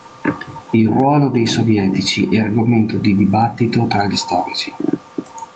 Il ruolo dei Sovietici è argomento di dibattito fra gli storici.